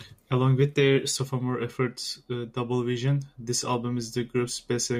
Along with their sophomore effort, "Double Vision", this album is the group's best-selling